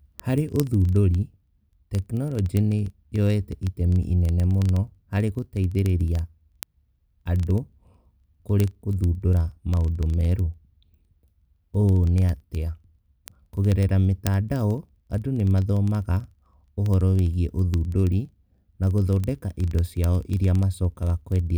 Harĩ othundũri, tekinoronjĩ nĩ yoete itemi inene mũno, harĩ gũteithĩrĩria andũ, kũrĩ gũthundũra maũndũ merũ, ũũ nĩ atĩa? kũgerera mĩtandao andũ nĩ mathomaga ũhoro wĩgiĩ ũthũndũri, na gũthondeka indo ciao iria macokaga kwendia